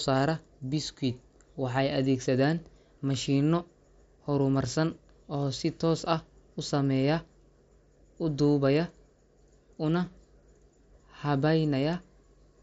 saara biscuit waxay adeegsadaan mashiinno horumarsan oo si toos ah u sameeya, u dubaya, una habaynaya